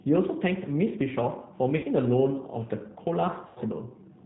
he also thanked Miss Bishop for making the loan of the koalas possible